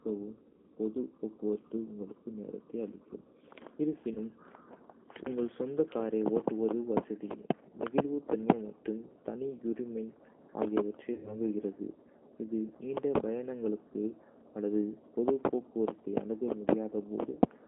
கேட்கவும் பொதுப் போக்குவரத்து உங்களுக்கு நேரத்தை அளிக்கும். இருப்பினும், உங்கள் சொந்த காரை ஓட்டுவது வசதி, நெகிழ்வுத்தன்மை மற்றும் தனியுரிமை ஆகியவற்றை வழங்குகிறது, இது நீண்ட பயணங்களுக்கு அல்லது பொதுப் போக்குவரத்தை அணுக முடியாதபோது